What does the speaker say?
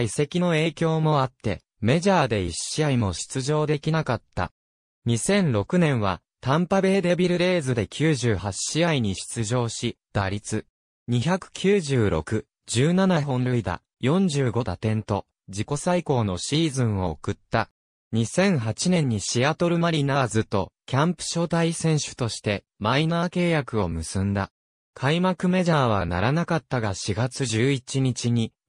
遺跡の影響もあって、メジャーで1試合も出場できなかった。2006年は、タンパベイデビルレーズで98試合に出場し、打率296、17本塁打、45打点と、自己最高のシーズンを送った。2008年にシアトルマリナーズとキャンプ初対選手としてマイナー契約を結んだ。開幕メジャーはならなかったが4月11日に